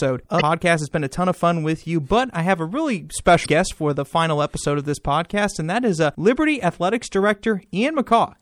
of podcast. It's been a ton of fun with you, but I have a really special guest for the final episode of this podcast, and that is a uh, Liberty Athletics director, Ian McCaw